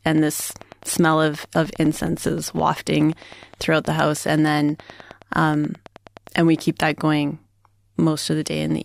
and this smell of of incenses wafting throughout the house and then um and we keep that going most of the day in the